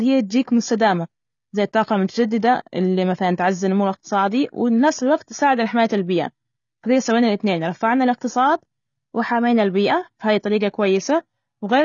هي تجيك مستدامة زي الطاقة المتجددة، اللي مثلا تعزز النمو الإقتصادي وفنفس الوجت تساعد على حماية البيئة، بهذي سوينا الإثنين رفعنا الإقتصاد، وحمينا البيئة ف هي الطريجة كويسة وغيرها